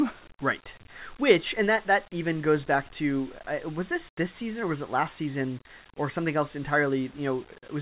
Right. Which and that that even goes back to uh, was this this season or was it last season or something else entirely? You know, was